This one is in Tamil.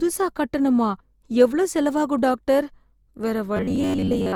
புதுசா கட்டணுமா? எவ்ளோ செலவாகும் டாக்டர்? வேற வழியே இல்லையா?